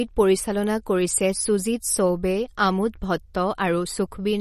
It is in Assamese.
পৰিচালনা কৰিছে সুজিত চৌবে, আমোদ ভট্ট আৰু সুখৱিন্দৰ